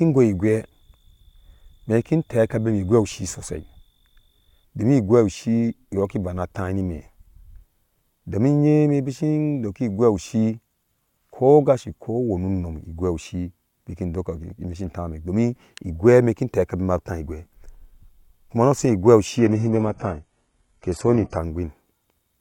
goi ogwe me kin teka bemi gwe oshi sosai domin igweoshi yɔɔki bana taai ni ime domin ŋye me besi doki gweoshi biki doko mesi ntaame domi igwe me kin teka bema taai igwe no osui igwe oshi eme him bema taai ke so ni tangbin,